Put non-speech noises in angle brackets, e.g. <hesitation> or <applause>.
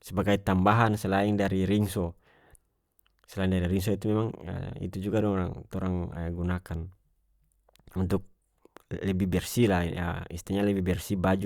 sebagai tambahan selain dari rinso selain dari rinso itu memang <hesitation> itu juga dorang-torang gunakan untuk lebih bersih la yah istilahnya lebih bersih baju